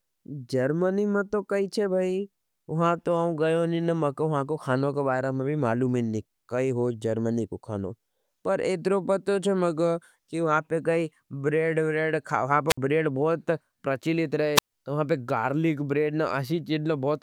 जर्मनी में तो कही हज भाई वहाँ तो आम गययों। नहीं नहीं मैं कहा वहाँ को खानो के बारे मैं भी मालूमीन नहीं कही होगी। जर्मनी को खानो पर एत्रो पत्तो छे मैं कहा कि वहाँ पे कही ब्रेड ब्रेड वहाँ पे ब्रेड बहुत प्रचीलित रहे। वहाँ पे गार्लीक ब्रेड न असी चीजन बहुत